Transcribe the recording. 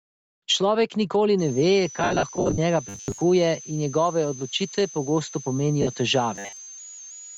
Človek nikoli ne ve, kaj lahko od njega pričakuje, in njegove odločitve pogosto pomenijo težave.